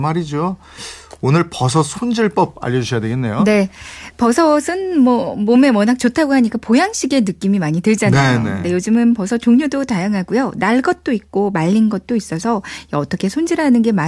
말이죠. 오늘 버섯 손질법 알려주셔야 되겠네요. 네. 버섯은 뭐 몸에 워낙 좋다고 하니까 보양식의 느낌이 많이 들잖아요. 네네. 네. 요즘은 버섯 종류도 다양하고요. 날 것도 있고 말린 것도 있어서 어떻게 손질하는 게